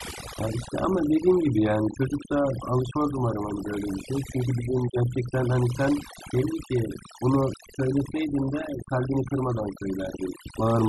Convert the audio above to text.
Ya işte ama dediğim gibi yani çocuk da alışmaz umarım hani böyle bir şey. Çünkü bir gün gerçekten hani sen belli ki onu söyleseydin de kalbini kırmadan söylerdin. Bağırmadan,